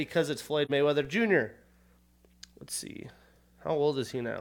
because it's Floyd Mayweather Jr. Let's see. How old is he now?